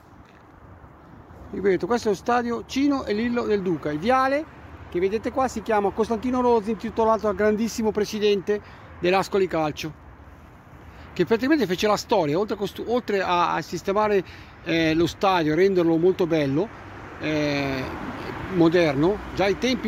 Ripeto, questo è lo stadio Cino e Lillo del Duca. Il viale che vedete qua si chiama Costantino Rozzi, intitolato al grandissimo presidente dell'Ascoli Calcio, che praticamente fece la storia, oltre a, oltre a sistemare eh, lo stadio, renderlo molto bello, eh, moderno, già ai tempi